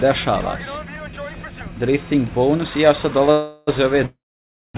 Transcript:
dešava se. Drifting bonus i evo sad dolaze ove